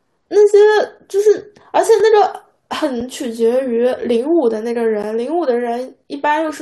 那些就是，而且那个很取决于领舞的那个人，领舞的人一般又是